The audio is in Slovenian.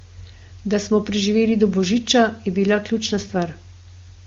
Da smo preživeli do božica, je bila ključna stvar.